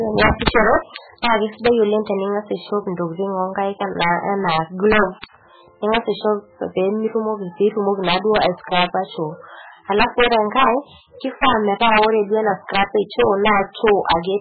piiyasishore, naa kesidae oleng' teningas' aishop intokitin oo nkaik enaa gloves, ningas aishop pee itumoki naaduo aiscrappisho. Alf kore engai kifaa metaa kore scrapper eshoo naw shoo ake